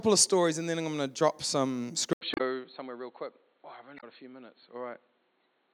of stories and then I'm going to drop some scripture go somewhere real quick. Oh, I've only got a few minutes. All right.